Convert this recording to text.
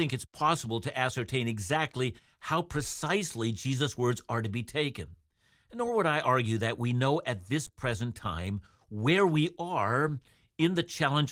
think it's possible to ascertain exactly how precisely Jesus' words are to be taken, nor would I argue that we know at this present time where we are in the challenge